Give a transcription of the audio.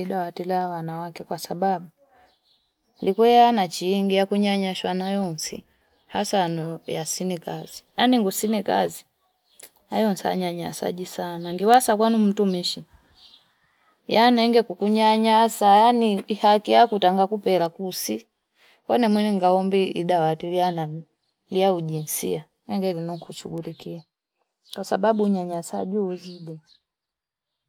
dawati la wanawake kwasababu ikweana chiingi yakunyanyaswanayonse hasa yasine kazi aningu nisine kazi mte! ayonya nyanya saji sana ngiwasa kwanu mtumishi yani ngekukunyanyaasa yani haki yako kuntengana kusi kwene mwenga ombi idawati vyana yaujinsia ingekushughulikia kwasabbau unyanya saji uzibe,